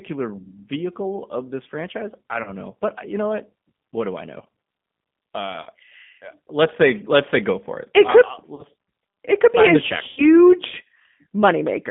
vehicle of this franchise, I don't know. But you know what? What do I know? Uh, let's say let's say go for it. It uh, could uh, let's it could be a huge moneymaker.